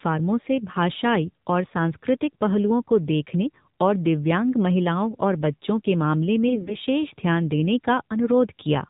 प्लेटफ़ार्मों से भाषाई और सांस्कृतिक पहलुओं को देखने और दिव्यांग महिलाओं और बच्चों के मामले में विशेष ध्यान देने का अनुरोध किया।